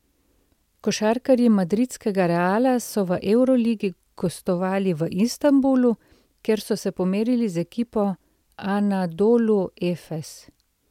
Košarkarji madridskega Reala so v evroligi gostovali v Istanbulu, kjer so se pomerili z ekipo Anadolu Efes.